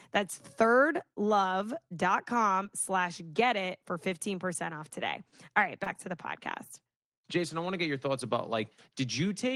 That's thirdlove.com slash get it for 15% off today. All right, back to the podcast. Jason, I want to get your thoughts about like, did you take